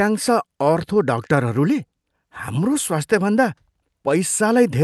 अर्थो डाक्टरहरूले हाम्रो स्वास्थ्यभन्दा पैसालाई